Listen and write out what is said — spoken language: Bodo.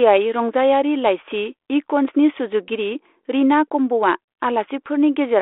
एशियाइ रंजायारि लाइसि इकन्जनि सुजुगिरि रीना कम्बआ आलासिफोरनि गेजेराव